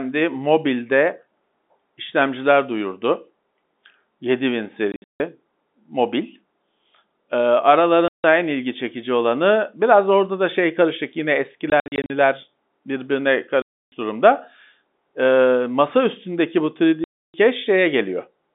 mobilde işlemciler duyurdu. 7000 serisi mobil. Ee, aralarında en ilgi çekici olanı biraz orada da şey karışık yine eskiler yeniler birbirine karışmış durumda. E, masa üstündeki bu 3DV Cache şeye geliyor